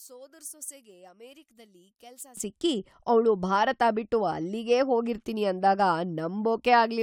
ಸೋದರ್‌ಸೊಸೆಗೆ ಅಮೆರಿಕದಲ್ಲಿ ಕೆಲ್ಸ ಸಿಕ್ಕಿ ಅವ್ಳು ಭಾರತ ಬಿಟ್ಟು ಅಲ್ಲಿಗೇ ಹೋಗಿರ್ತೀನಿ ಅಂದಾಗ ನಂಬೋಕೇ ಆಗ್ಲಿಲ್ಲ